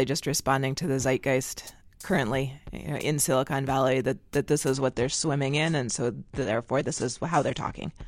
just responding to the zeitgeist currently you know, in Silicon Valley that, that this is what they're swimming in, and so therefore this is how they're talking.